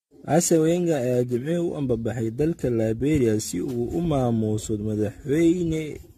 Arsène Wenger ayaa Jimcihii u ambabaxay dalka Liberia si uu u maamuuso madaxweyne